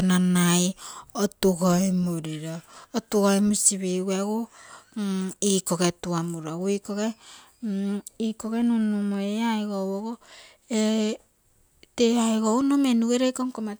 nannai otu goimuriro, otugoimusi pigu egu ikoge tuomuro, egu ikoge nunnumo ee aigou ogo, ee tee aigou nno menu ere iko nkomma